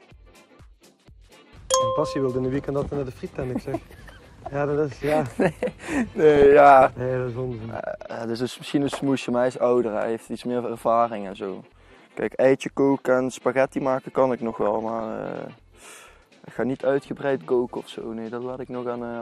En Passie wilde in de weekend altijd naar de frietent, ik zeg. Ja, dat is, ja. Nee, ja. Nee, dat is onzin. Uh, dus is misschien een smoesje, maar hij is ouder, hij heeft iets meer ervaring en zo. Kijk, eitje koken en spaghetti maken kan ik nog wel, maar eh, ik ga niet uitgebreid koken of zo. Nee, dat laat ik nog aan mijn